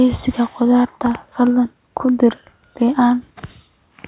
liiska khudaarta fadlan ku dar liin